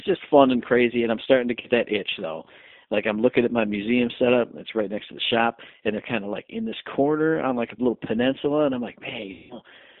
just fun and crazy, and I'm starting to get that itch though. Like I'm looking at my museum setup. It's right next to the shop, and they're kind of like in this corner on like a little peninsula, and I'm like, man, you know